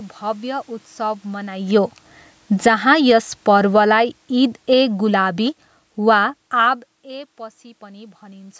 भव्य उत्सव मनाइयो, जहाँ यस पर्वलाई इद ए गुलाबी वा आब ए पसी पनि भनिन्छ।